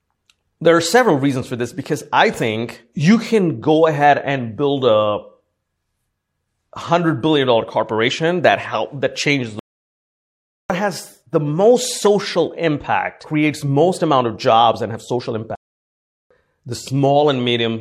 there are several reasons for this because I think you can go ahead and build a hundred billion dollar corporation that help that changes the what has the most social impact, creates most amount of jobs and have social impact the small and medium